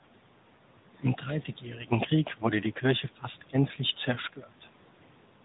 Im Dreißigjährigen Krieg wurde die Kirche fast gänzlich zerstört.